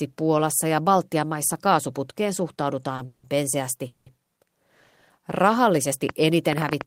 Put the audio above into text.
Puolassa ja Baltian maissa kaasuputkeen suhtaudutaan penseästi. Rahallisesti eniten hävittävää on